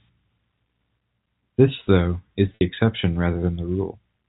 This, though, is the exception rather than the rule.